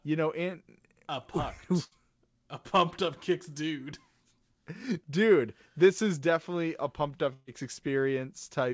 you know, in a pumped, a pumped up kicks dude. Dude, this is definitely a pumped up kicks experience type